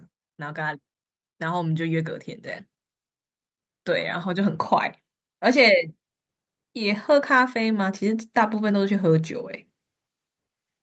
然后跟他，然后我们就约隔天这样，对，然后就很快，而且也喝咖啡吗？其实大部分都是去喝酒，欸诶，